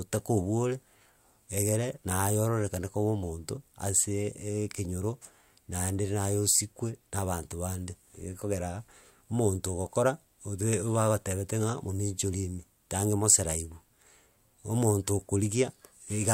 obotaka obwo ore egere naye ororekane koba omonto ase eekenyoro, naende ri naye osikwe na abanto bande gekogera omonto ogokora ogote ebagotebete ng'a mominchorini tange moseraibu, omonto okorigia niga